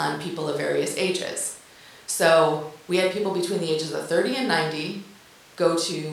on people of various ages. So we had people between the ages of 30 and 90 go to